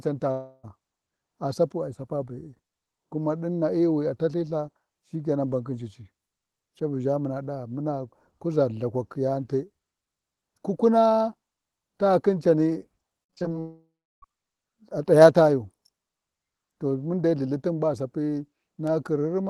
can ta a Sapi ai Sapabe, kuma d’in na’i wi a talhiltha. Shikenan bun khin cici, cabuʒha muna ɗa muna kuʒa Lthakwaku yani te, kukuna ta lathin cani an a t’aya tayu, to mun dai Lthilthin ba ghi Sapi nahakhi riri